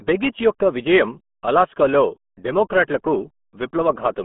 Begich యొక్క విజయం అలస్కాలో డెమొక్రాట్లకు విప్లవఘాతం